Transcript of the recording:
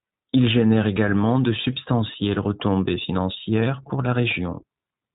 Il génère également de substantielles retombées financières pour la région.